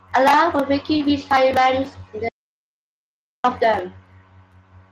Allah will make you reach higher ranks in the of them.